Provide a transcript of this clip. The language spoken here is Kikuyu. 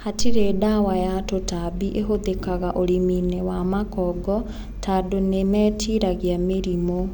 Hatirĩ dawa ya tũtambi ĩhũthĩkaga ũrĩminĩ wa makongo tando nĩmetiragia mĩrimũ.